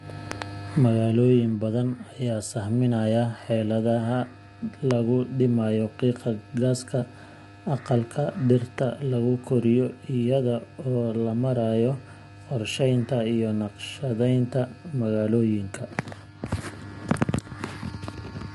Magaalooyin badan ayaa sahaminaya xeeladaha lagu dhimayo qiiqa gaaska aqalka dhirta lagu koriyo iyada oo loo marayo qorshaynta iyo naqshadaynta magaalooyinka.